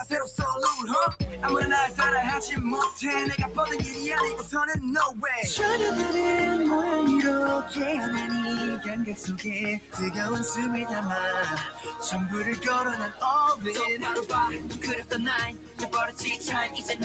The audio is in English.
새로 솔룰 huh? 아무나 날 따라하지 못해 내가 뻗은 길이 아니고서는 no way 전혀다른 모양 이렇게 하나니 감각 속에 뜨거운 숨을 담아 전부를 걸어 난 all in 똑바로 봐 그렸던 날 돼버렸지 time 이제